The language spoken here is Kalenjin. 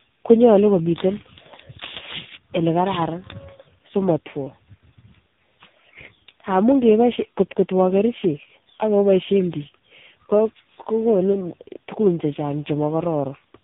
konyalu kimiten olekararan simatwo, amun kot ko two kerichek akiboisien bik kokonu tugun chechang chema kororon